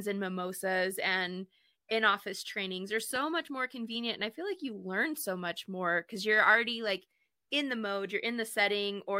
and mimosas and in office trainings are so much more convenient. And I feel like you learn so much more because you're already like in the mode, you're in the setting, or